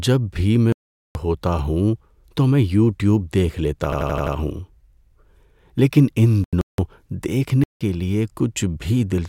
جب بھی میں ہوتا ہوں تو میں یوٹیوب دیکھ لیتا ہوں۔ لیکن ان دیکھنے کے لیے کچھ بھی